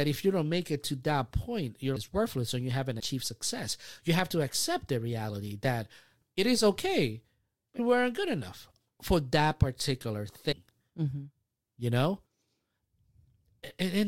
that if you don't make it to that point, your is worthless and you haven't achieved success. You have to accept the reality that it is okay, but weren't good enough for that particular thing. Mm-hmm. You know? And, and,